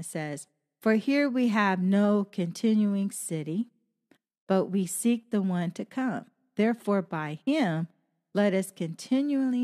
says, For here we have no continuing city, but we seek the one to come. Therefore, by him, let us continually